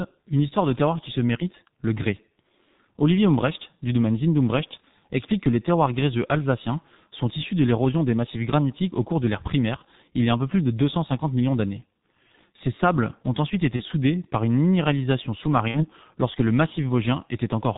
une histoire de terroir qui se mérite, le grès. Olivier Umbrecht, du domaine Zindumbrecht, explique que les terroirs gréseux alsaciens sont issus de l'érosion des massifs granitiques au cours de l'ère primaire, il y a un peu plus de 250 millions d'années. Ces sables ont ensuite été soudés par une minéralisation sous-marine lorsque le massif vosgien était encore